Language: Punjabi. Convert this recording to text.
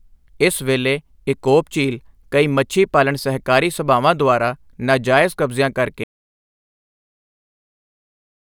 ਇਸ ਵੇਲੇ ਇਕੋਪ ਝੀਲ ਕਈ ਮੱਛੀ ਪਾਲਣ ਸਹਿਕਾਰੀ ਸਭਾਵਾਂ ਦੁਆਰਾ ਨਾਜਾਇਜ਼ ਕਬਜ਼ਿਆ ਕਰਕੇ, ਮਨੁੱਖੀ